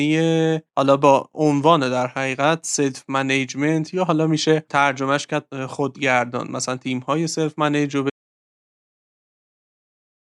حالا با عنوان در حقیقت سلف منیجمنت یا حالا میشه ترجمهش کرد خودگردان مثلا تیم های سلف منیج رو